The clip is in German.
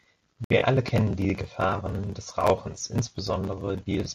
Wir alle kennen die Gefahren des Rauchens, insbesondere die des